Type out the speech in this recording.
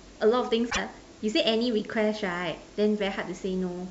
a lot of things what you said any requests right then very hard to say no